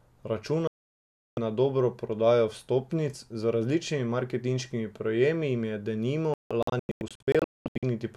Računajo na dobro prodajo vstopnic, z različnimi marketinškimi prijemi jim je denimo lani uspelo dvigniti